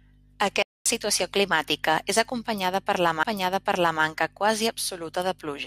Aquesta situació climàtica és acompanyada per la manca quasi absoluta de